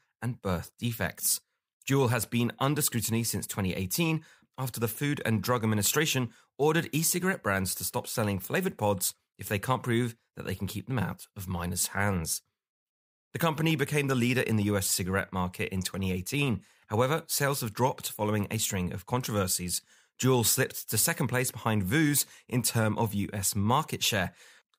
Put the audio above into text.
and birth defects. Juul has been under scrutiny since 2018 after the Food and Drug Administration ordered e cigarette brands to stop selling flavored pods if they can't prove that they can keep them out of minors' hands. The company became the leader in the US cigarette market in 2018. However, sales have dropped following a string of controversies. Juul slipped to second place behind Vuse in terms of US market share.